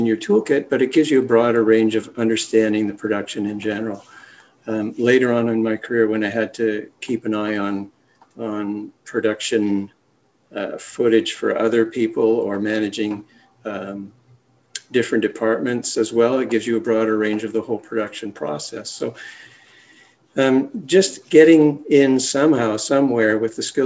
in your toolkit, but it gives you a broader range of understanding the production in general. Um, later on in my career, when I had to keep an eye on, on production uh, footage for other people or managing um, different departments as well, it gives you a broader range of the whole production process. So um, just getting in somehow, somewhere with the skills